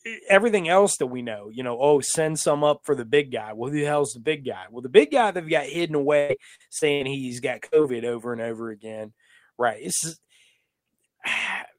eh, everything else that we know, you know, oh, send some up for the big guy. Well, who the hell's the big guy? Well, the big guy they've got hidden away, saying he's got COVID over and over again. Right? This is,